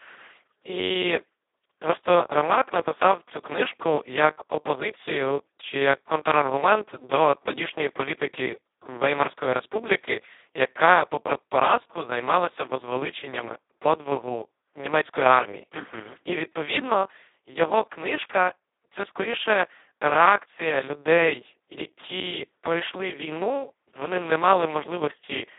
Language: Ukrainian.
І Просто Ремарк написав цю книжку як опозицію чи як контраргумент до тодішньої політики Веймарської республіки, яка, попри поразку, займалася возвеличенням подвигу німецької армії. Угу. І відповідно його книжка це скоріше реакція людей, які пройшли війну. Вони не мали можливості,